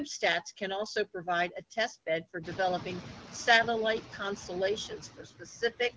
Cubesats can also provide a test bed for developing satellite constellations for specific